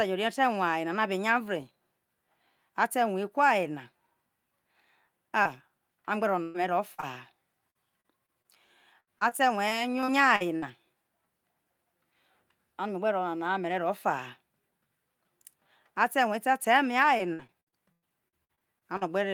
jo rie no ate rue aye na be nya vra ate rue eku aye na e ano me gbe reho ona me gbe ro ofaha, ate rue eyo ya aye na ano me gbe ro one na na me gbe ro ofaha ate rue eta eme aye na ano me gbe